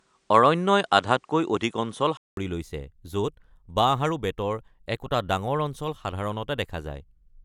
অৰণ্যই আধাতকৈ অধিক অঞ্চল সামৰি লৈছে, য’ত বাঁহ আৰু বেতৰ একোটা ডাঙৰ অঞ্চল সাধাৰণতে দেখা যায়।